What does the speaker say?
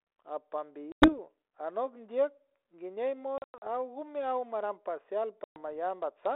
apanbiu anoc ndiek guiñe modo augu meaw perin pasialpara mallan pansan,